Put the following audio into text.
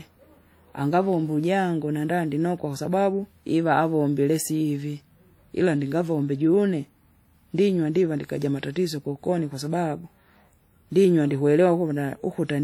angavomba ujangu nanda ndinokwa kwasababu iva avombelesivi, ila ndingavombe juune, ndinywa ndiva ndikaja matatizo kukoni kwasababu kwasababu, ndinywa ndikwelewa ukuna- ukuta